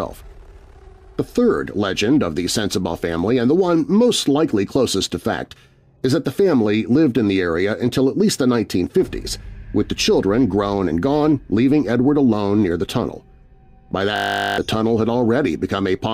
himself. The third legend of the Sensabaugh family, and the one most likely closest to fact, is that the family lived in the area until at least the 1950s, with the children grown and gone, leaving Edward alone near the tunnel. By that the tunnel had already become a